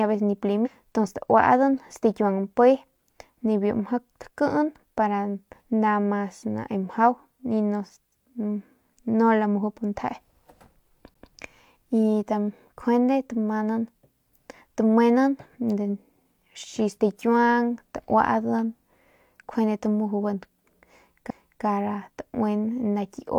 aveces nip lami entonces taudan stakiuang mpe nibiu mjau takin para nda mas nae mjau y no lamujup ntjee y njuande tamanan tamenan raxi stakiuang tauadan njuande tamujuban kara tauin nda ki